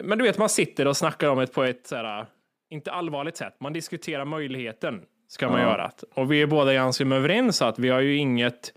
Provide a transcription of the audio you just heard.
men du vet, man sitter och snackar om det på ett såhär, inte allvarligt sätt, man diskuterar möjligheten, ska ja. man göra. Och vi är båda ganska överens att vi har ju inget,